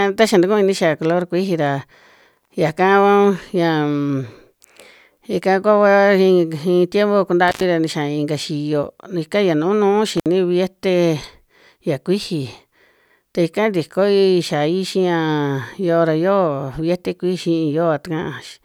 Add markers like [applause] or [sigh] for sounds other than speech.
taxa tukuu ini xia'a kuiji ra, yaka vu yam [hesitation] ika kua ink iin tiempo kuvi a nixia'i inka xiyo, ika ya nu nuu xini billete ya kuiji ta ika ntikoi xia'i xiñaa yo'o ra yoo billete kuiji xii, yoa taka xi